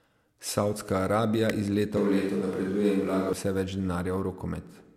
Savdska Arabija iz leta v leto napreduje in vlaga vse več denarja v rokomet.